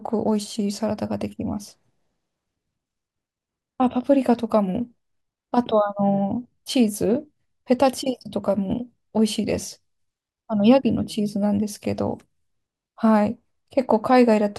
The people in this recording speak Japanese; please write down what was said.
く美味しいサラダができます。あ、パプリカとかも、あと、あの、チーズ、フェタチーズとかも美味しいです。あの、ヤギのチーズなんですけど、はい。結構海外だ